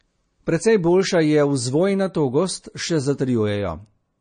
Precej boljša je vzvojna togost, še zatrjujejo.